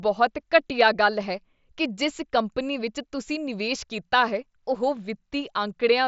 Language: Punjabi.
ਬਹੁਤ ਘਟੀਆ ਗੱਲ ਹੈ ਕੀ ਜਿਸ ਕੰਪਨੀ ਵਿੱਚ ਤੁਸੀਂ ਨਿਵੇਸ਼ ਕੀਤਾ ਹੈ, ਉਹ ਵਿੱਤੀ ਅੰਕੜਿਆਂ